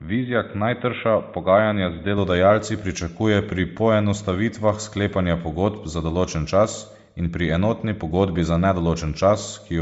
Vizjak najtrša pogajanja z delodajalci pričakuje pri poenostavitvah sklepanja pogodb za določen čas in pri enotni pogodbi za nedoločen čas, ki